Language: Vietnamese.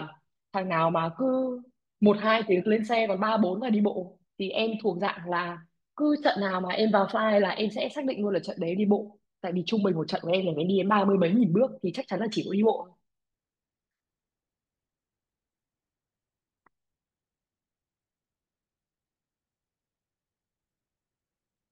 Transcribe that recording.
thằng nào mà cứ một hai tiếng lên xe còn ba bốn là đi bộ thì em thuộc dạng là cứ trận nào mà em vào file là em sẽ xác định luôn là trận đấy đi bộ tại vì trung bình một trận của em là phải đi đến ba mươi mấy nghìn bước thì chắc chắn là chỉ có đi bộ